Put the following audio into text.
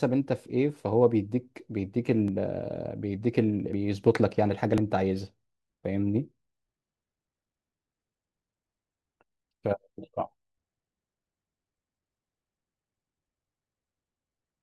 انت في ايه فهو بيديك بيديك ال... بيديك ال... بيظبط لك يعني الحاجه اللي انت عايزها فاهمني ف...